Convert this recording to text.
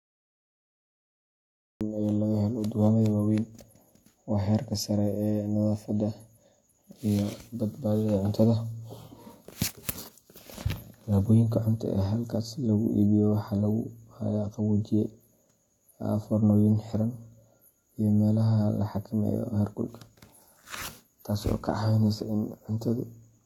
ee laga helo dukaamada waaweyn waa heerka sare ee nadaafadda iyo badbaadada cuntada. Alaabooyinka cunto ee halkaas lagu iibiyo waxaa lagu hayaa qaboojiye, foornooyin xiran, iyo meelaha la xakameeyo heerkulka, taasoo ka caawinaysa in cuntadu